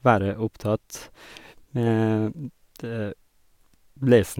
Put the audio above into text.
være opptatt med lesning.